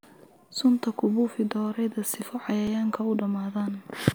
Sunta kubufix doreydha sifa cayayanka uu damadhan.